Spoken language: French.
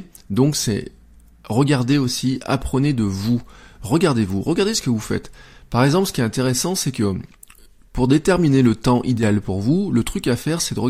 Donc c'est regardez aussi, apprenez de vous. Regardez-vous, regardez ce que vous faites. Par exemple, ce qui est intéressant, c'est que pour déterminer le temps idéal pour vous, le truc à faire, c'est de